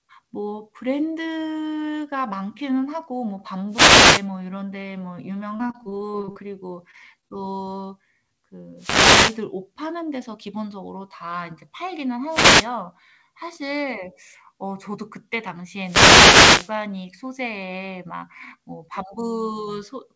뭐 브랜드가 많기는 하고 뭐 밤부베베 뭐 이런 데 뭐 유명하고 그리고 또 그 아이들 옷 파는 데서 기본적으로 다 인제 팔기는 하는데요. 사실 어 저도 그때 당시에는 막 오가닉 소재에 막 뭐 밤부 소